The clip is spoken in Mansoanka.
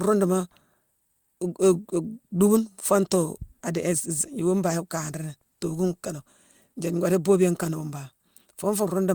ruunduma-g-e-g-dhuubune foongtu adéé-z-z-yoowu mbangh ikanra nini. Tookune kanowu-njiick-ngoo dii boobiyone kanowu lbangh. Fuune fuu ruunduma